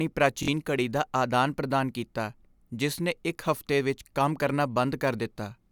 ਪ੍ਰਾਚੀਨ ਘੜੀ ਦਾ ਆਦਾਨ ਪ੍ਰਦਾਨ ਕੀਤਾ ਜਿਸ ਨੇ ਇੱਕ ਹਫ਼ਤੇ ਵਿੱਚ ਕੰਮ ਕਰਨਾ ਬੰਦ ਕਰ ਦਿੱਤਾ